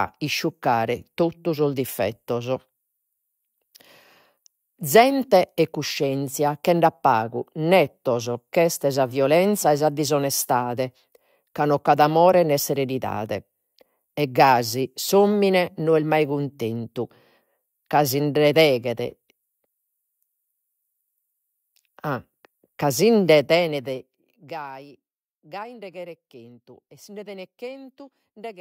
isciuccare tottu sos diffettos. Zente e cussienzia chend'at pagu, nettos ch'est violenzia, e sa disonestade, ca no c'at amore nè serenidade e gasi s'omine no est mai cuntentu. Ca deghet ca sinde tenet gai, gai nde cheret, e sinde tenet chentu, nde